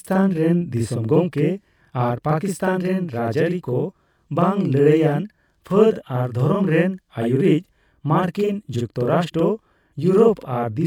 ᱨᱮᱱ ᱫᱤᱥᱚᱢ ᱜᱚᱢᱠᱮ ᱟᱨ ᱯᱟᱠᱤᱥᱛᱷᱟᱱ ᱨᱮᱱ ᱨᱟᱡᱟᱹᱨᱤ ᱠᱚ ᱵᱟᱝ ᱞᱟᱹᱲᱦᱟᱹᱭ ᱟᱱ ᱯᱷᱟᱹᱫ ᱟᱨ ᱫᱷᱚᱨᱚᱢ ᱨᱮᱱ ᱟᱣᱩᱨᱤᱡ, ᱢᱟᱨᱠᱤᱱ ᱡᱩᱠᱛᱚᱨᱟᱥᱴᱚ, ᱤᱭᱳᱨᱳᱯ ᱟᱨ